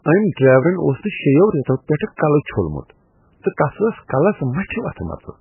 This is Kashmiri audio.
أمۍ ڈرٛیورن اوس نہٕ شیٚیو رٮ۪تو پٮ۪ٹھٕ کلہٕ چھوٚلمت تہٕ تس آسہٕ کلس مچھ وژھمژٕ۔